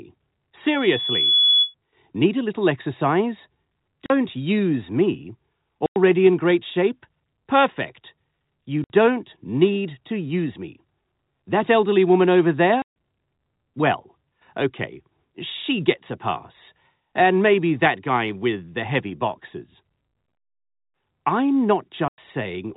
me. Seriously. Need a little exercise? Don't use me. Already in great shape? Perfect. You don't need to use me. That elderly woman over there? Well, okay, she gets a pass. And maybe that guy with the heavy boxes. I'm not just saying